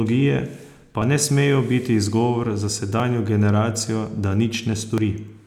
tehnologije pa ne smejo biti izgovor za sedanjo generacijo, da nič ne stori.